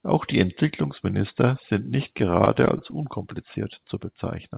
Auch die Entwicklungsminister sind nicht gerade als unkompliziert zu bezeichnen.